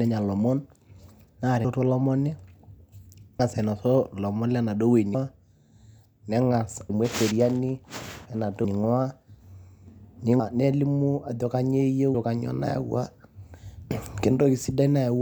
tenenya ilomon, naa tenelotu olomoni neng'as ainosu ilomon lenaduoo wueji ning'waa, neng'as alimu eseriani lenaduoo ning'waa, nelimu ajo kainyioo nayawua. Kentoki sidai nayawua